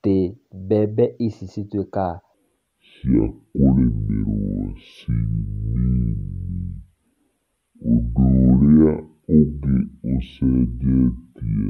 mbembe ici cituĩkaga cia kũrĩmĩrwo cii nini. Ũndũ ũrĩa ũngĩ ũcenjetie